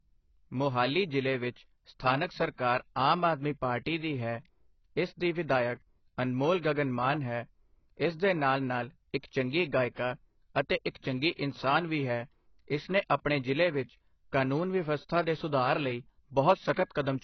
ਮੋਹਾਲੀ ਜ਼ਿਲ੍ਹੇ ਵਿੱਚ ਸਥਾਨਕ ਸਰਕਾਰ ਆਮ ਆਦਮੀ ਪਾਰਟੀ ਦੀ ਹੈ ਇਸ ਦੀ ਵਿਧਾਇਕ ਅਨਮੋਲ ਗਗਨ ਮਾਨ ਹੈ ਇਸ ਦੇ ਨਾਲ਼ ਨਾਲ਼ ਇੱਕ ਚੰਗੀ ਗਾਇਕਾ ਅਤੇ ਇੱਕ ਚੰਗੀ ਇਨਸਾਨ ਵੀ ਹੈ ਇਸਨੇ ਆਪਣੇ ਜ਼ਿਲ੍ਹੇ ਵਿੱਚ ਕਾਨੂੰਨ ਵਿਵਸਥਾ ਦੇ ਸੁਧਾਰ ਲਈ ਬਹੁਤ ਸਖ਼ਤ ਕਦਮ